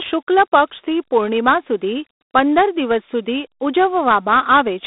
શુક્લ પક્ષથી પૂર્ણિમા સુધી પંદર દિવસ સુધી ઉજવવામાં આવે